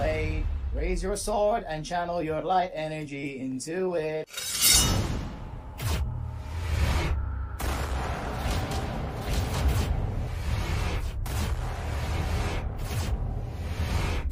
Blade, raise your sword and channel your light energy into it.